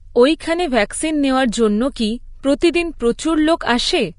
ওইখানে ভ্যাকসিন নেওয়ার জন্য কি প্রতিদিন প্রচুর লোক আসে?